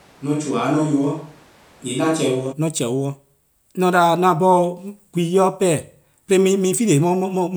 :mor 'on 'da 'an 'bhorn gwehn 'ye 'o 'pehn-dih 'de: 'on 'ye-hi 'file: 'de